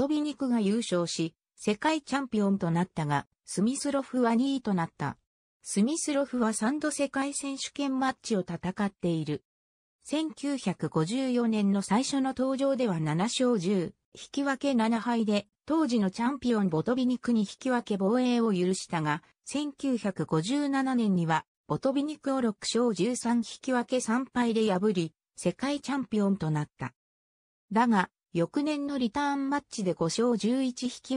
ビニクが優勝し、世界チャンピオンとなったが、スミスロフは2位となった。スミスロフは3度世界選手権マッチを戦っている。1954年の最初の登場では7勝10、引き分け7敗で、当時のチャンピオンボトビニクに引き分け防衛を許したが、1957年にはビびクを6勝13引き分け3敗で破り、世界チャンピオンとなった。だが、翌年のリターンマッチで5勝11引き